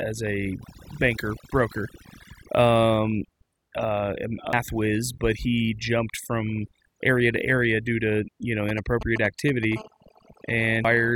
as a banker, broker, um, uh, a math whiz, but he jumped from area to area due to you know inappropriate activity, and acquired.